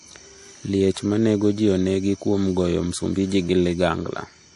Liech manek ji onegi kuom goyo Msumbuji gi ligangla